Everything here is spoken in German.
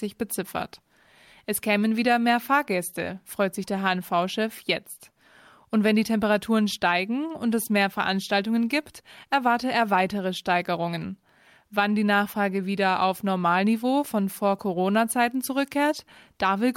beziffert. Es kämen wieder mehr Fahrgäste, freut sich der HNV-Chef jetzt. Und wenn die Temperaturen steigen und es mehr Veranstaltungen gibt, erwarte er weitere Steigerungen. Wann die Nachfrage wieder auf Normalniveau von vor Corona-Zeiten zurückkehrt, da will